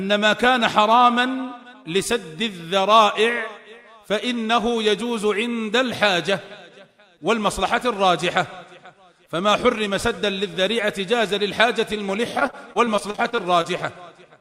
أن ما كان حراما لسد الذرائع فإنه يجوز عند الحاجة والمصلحة الراجحة فما حرم سدا للذريعة جاز للحاجة الملحة والمصلحة الراجحة